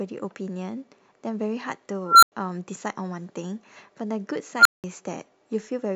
opinion then very hard to um decide on one thing but the good side is that you feel